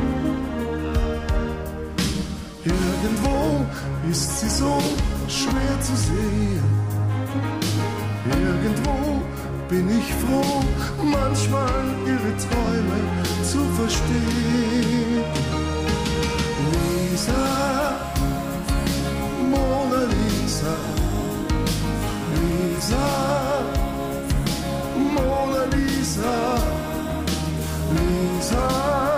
Irgendwo ist sie so schwer zu sehen. Irgendwo bin ich froh, manchmal ihre Träume zu verstehen.